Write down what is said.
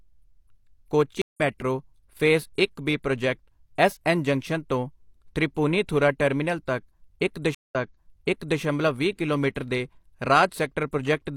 Kochi metro phase ਇਕ B project S N junction ਤੋਂ Thrippunithura terminal ਤੱਕ ਇਕ ਦਸ਼ਮਲਵ ਵੀਹ ਕਿਲੋਮੀਟਰ ਦੇ ਰਾਜ ਸੈਕਟਰ ਪ੍ਰੋਜੈਕਟ